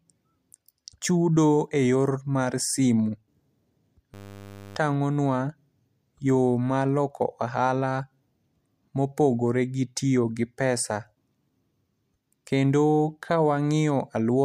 chudo e yor mar simu, tang'onwa yo mar loko ohala mopogore gi tiyo gi pesa. Kendo ka wang'iyo alwora,